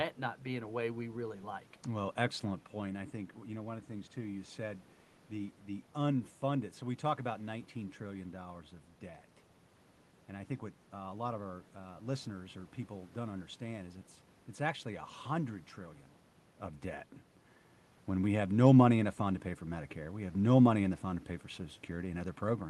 might not be in a way we really like. Well, excellent point. I think, you know, one of the things, too, you said – the the unfunded. So we talk about 19 trillion dollars of debt, and I think what uh, a lot of our uh, listeners or people don't understand is it's it's actually a hundred trillion of debt. When we have no money in a fund to pay for Medicare, we have no money in the fund to pay for Social Security and other programs.